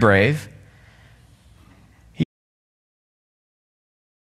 brave. He